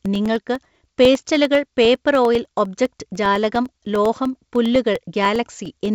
നിങ്ങൾക്ക് പേസ്റ്റലുകൾ paper oil object ജാലകം ലോഹം പുല്ലുകൾ ഗാലക്സി